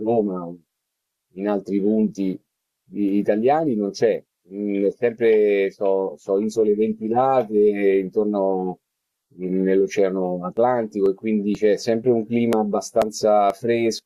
Roma, in altri punti i- italiani, non c'è. Mm, sempre so, so isole ventilate intorno nell'Oceano Atlantico e quindi c'è sempre un clima abbastanza